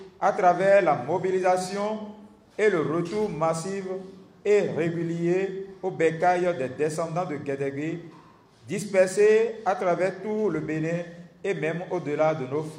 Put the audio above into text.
à travers la mobilisation et le retour massif et régulier au bécail des descendants de Guédégui, dispersés à travers tout le Bénin et même au-delà de nos